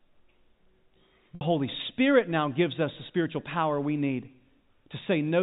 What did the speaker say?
The Holy Spirit now gives us the spiritual power we need to say no